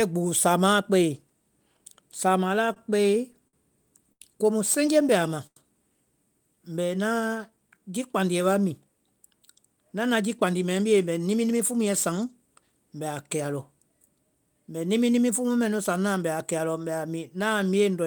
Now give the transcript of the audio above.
gbúu samaã a kɛe, samaã la kpɛe komu senje mbɛ a ma, mbɛ naã jikpándiɛ mi. Na na jikpándi mɛɛ mie mbɛ naã nimini fumuɛ saŋ mbɛ a kɛ a lɔ. Mbɛ nimini fumu mɛ nu saŋ naã mbɛ a kɛ a lɔ mbɛ a mi, na a mie ŋ lɔi